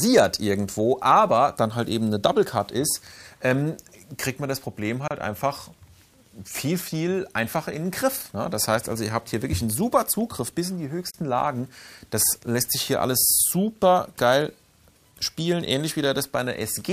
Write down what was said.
basiert irgendwo, aber dann halt eben eine Double Cut ist, ähm, kriegt man das Problem halt einfach viel, viel einfacher in den Griff. Ne? Das heißt also, ihr habt hier wirklich einen super Zugriff bis in die höchsten Lagen. Das lässt sich hier alles super geil spielen, ähnlich wie ihr das bei einer SG